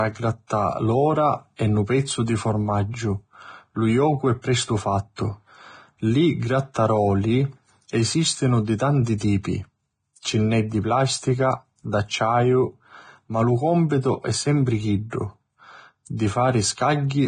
na grattalora e un pezzu di furmaggiu lu jocu è prestu fattu. Li grattalori esìstinu di tanti tipi: Ci n'è di plàstica, d'acciau, ma lu còmpitu è sempri chiddu, di fari scagghi